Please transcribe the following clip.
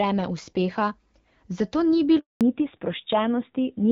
breme uspeha, zato ni bilo niti sproščenosti niti